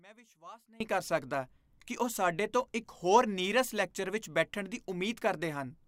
ਮੈਂ ਵਿਸ਼ਵਾਸ ਨਹੀਂ ਕਰ ਸਕਦਾ ਕਿ ਉਹ ਸਾਡੇ ਤੋਂ ਇੱਕ ਹੋਰ ਨੀਰਸ ਲੈਕਚਰ ਵਿੱਚ ਬੈਠਣ ਦੀ ਉਮੀਦ ਕਰਦੇ ਹਨ।